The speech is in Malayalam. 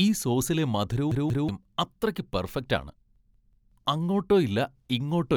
ഈ സോസിലെ മധുരവും പുളിയും അത്രയ്ക്ക് പെർഫെക്ട് ആണ്, ഒന്ന് അങ്ങോട്ടോ ഇല്ല, ഇങ്ങോട്ടോ